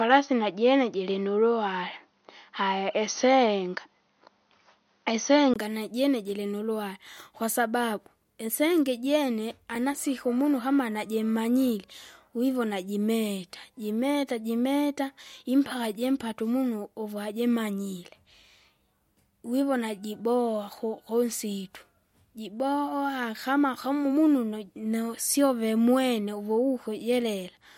Ifarasi najene jilinuluhara, haya esenga, esenga najene jilinuluhara, kwasababu, esenga ijene anasiku umunu kama kama najimmanyire, wivona jimeeta, jimeta jimeta! impaka jimpata umunu uvu ajimanyire. Wivona jiboha ku- kunsitu, jibowa kama kama umununu niusyove imwene uvuukwe jerera,